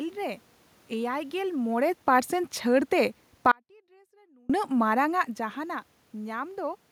ᱨᱮ ᱗᱕% ᱪᱷᱟᱹᱲᱛᱮ ᱱᱩᱱᱟᱹᱜ ᱢᱟᱨᱟᱝᱼᱟᱜ ᱡᱟᱦᱟᱱᱟᱜ ᱧᱟᱢᱫᱚ